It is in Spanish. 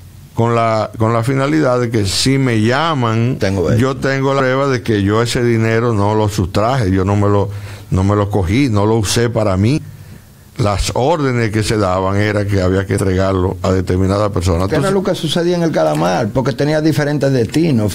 Con la, con la finalidad de que si me llaman, tengo, yo tengo las pruebas de que yo ese dinero no lo sustraje, yo no me lo, no me lo cogí, no lo usé para mí las órdenes que se daban era que había que entregarlo a determinada persona. ¿Qué era lo que sucedía en el calamar? Porque tenía diferentes destinos.